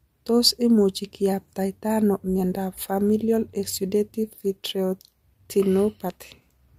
Tos imuchi kiyaptaita ano miondop familial exudative vitreoretinopathy?